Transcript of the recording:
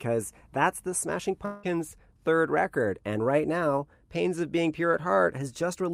because that's the Smashing Pumpkins' third record, and right now, Pains of Being Pure at Heart has just